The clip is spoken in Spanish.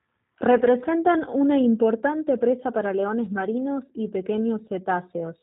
Representan una importante presa para leones marinos y pequeños cetáceos.